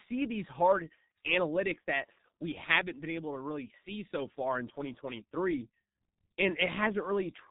see these hard analytics that we haven't been able to really see so far in 2023, and it hasn't really